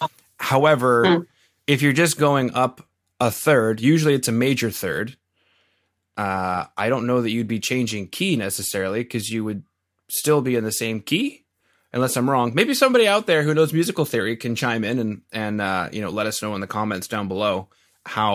However, mm. if you're just going up a third, usually it's a major third. Uh, I don't know that you'd be changing key necessarily because you would still be in the same key, unless I'm wrong. Maybe somebody out there who knows musical theory can chime in and and uh, you know let us know in the comments down below how